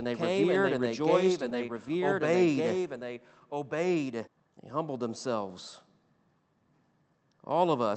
came and they rejoiced and they revered and they gave and they obeyed. They humbled themselves. All of us,